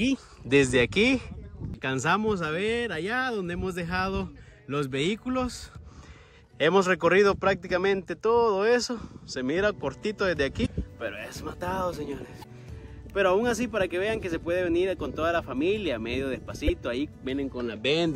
desde aquí, Cansamos a ver allá donde hemos dejado los vehículos. Hemos recorrido prácticamente todo eso. Se mira cortito desde aquí, pero es matado, señores. Pero aún así, para que vean que se puede venir con toda la familia, medio despacito, ahí vienen con la bendy,